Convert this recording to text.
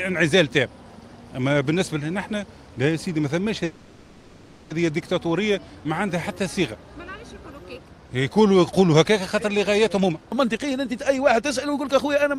انعزال تام اما بالنسبه لنا احنا لا يا سيدي ما ثماش هذه ديكتاتوريه ما عندها حتى صيغه يقولوا يقولوا هكاك خاطر لغايتهم هما منطقيا انت اي واحد تساله يقول لك اخويا انا ما